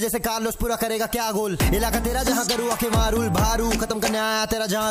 जैसे कार्लोस पूरा करेगा क्या गोल इलाका तेरा जहाँ करूँ आके वहाँ रूल भारू खत्म करने आया तेरा जहाँ